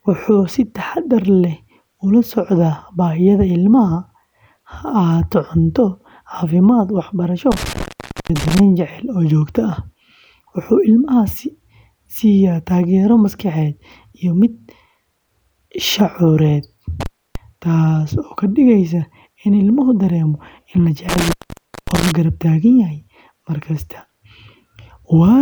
wuxuu si taxaddar leh ula socdaa baahiyaha ilmaha, ha ahaato cunto, caafimaad, waxbarasho, dareen jacayl oo joogto ah. Wuxuu ilmaha siisaa taageero maskaxeed iyo mid shucuureed, taasoo ka dhigaysa in ilmuhu dareemo in la jecel garab taagan yahay mar kasta.